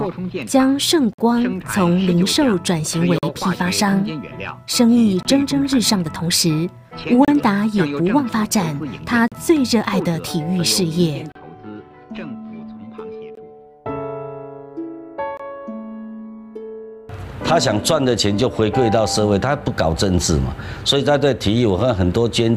将圣光从零售转型为批发商，生意蒸蒸日上的同时，吴文达也不忘发展他最热爱的体育事业。他想赚的钱就回馈到社会，他不搞政治嘛。所以他在体育，我看很多捐